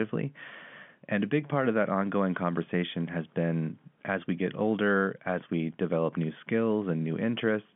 creatively. And a big part of that ongoing conversation has been as we get older, as we develop new skills and new interests,